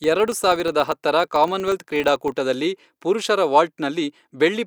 ಎರಡು ಸಾವಿರದ ಹತ್ತರ ಕಾಮನ್ವೆಲ್ತ್ ಕ್ರೀಡಾಕೂಟದಲ್ಲಿ ಪುರುಷರ ವಾಲ್ಟ್ನಲ್ಲಿ ಬೆಳ್ಳಿ